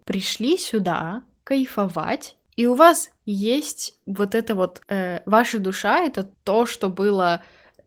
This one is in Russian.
пришли сюда кайфовать, и у вас есть вот это вот, э, ваша душа, это то, что было,